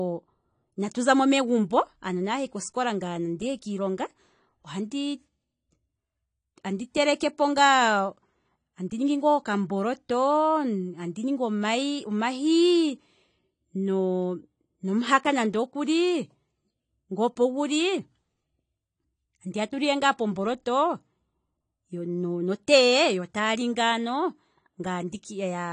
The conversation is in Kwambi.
inatu zamo megumbo aanona yahe kosikola nangaye ndihe kiilonga, ohandi telekepo ngaa, andi ningi ngaa okamboloto, andi ningi omahi, nomuhaka nande okuli nge opoguli, andiya tulile nga pomboloto, no tea yo taali ngaano, ngaye andike